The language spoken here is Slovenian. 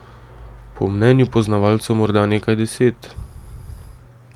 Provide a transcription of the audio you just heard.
Po mnenju poznavalcev morda nekaj deset.